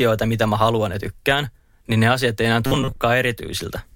asioita, mitä mä haluan ja tykkään, niin ne asiat ei enää tunnukaan erityisiltä.